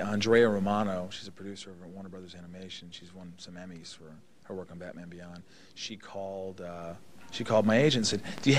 Andrea Romano, she's a producer of at Warner Brothers Animation. She's won some Emmys for her work on Batman Beyond. She called. Uh, she called my agent and said, "Do you